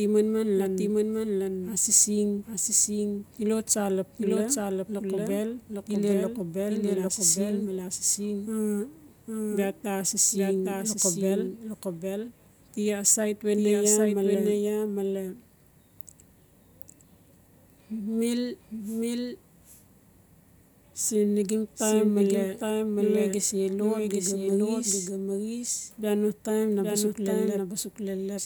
Iaa ti manman lan asising tulo tsa lapula lokobel tile lokobel asising bia ta asising lokobel ti asait wena iaa male mil siin nigim taim male nawe gim se lot gi ga maxis bia no taim na ba suk lelep